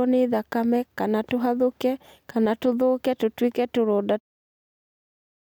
nĩ thakame na/kana tũgathũke kana tũthũke tũtuĩke tũronda twa rangi mũtune.